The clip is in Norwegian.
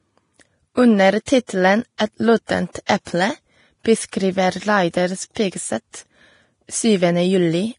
Under tittelen «Et råttent eple» beskriver Reidar Spigseth 7. juli